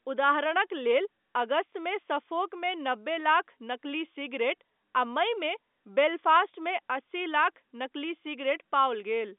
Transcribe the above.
उदाहरणक लेल अगस्तमे सफ़ोकमे नब्बे लाख नकली सिगरेट आ मईमे बेलफ़ास्टमे अस्सी लाख नकली सिगरेट पाओल गेल।